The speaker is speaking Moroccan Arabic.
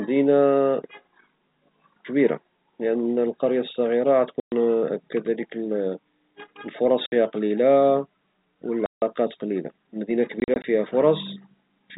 مدينة كبيرة، لأن القرية الصغيرة تكون كذلك الفرص فيها قليلة والعلاقات قليلة، المدينة الكبيرة فيها فرص